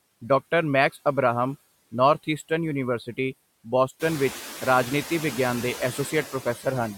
ਡਾ. Max Abrahms, Northeastern university, Boston ਵਿੱਚ ਰਾਜਨੀਤੀ ਵਿਗਿਆਨ ਦੇ ਐਸੋਸੀਏਟ ਪ੍ਰੋਫੈਸਰ ਹਨ।